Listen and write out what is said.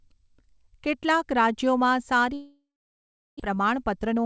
કેટલાંક રાજ્યોમાં સારી પ્રમાણપત્રનો